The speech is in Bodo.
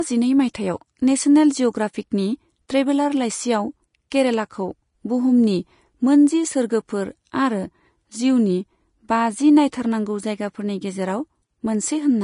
जिनै मायथाइयाव, नेशनेल जिअ'ग्राफिकनि ट्रेभेलार लायसियाव केरेलाखौ बुहुमनि मोनजि सोर्गोफोर आरो जिउनि बाजि नायथारनांगौ जायगाफोरनि गेजेराव मोनसे होन्ना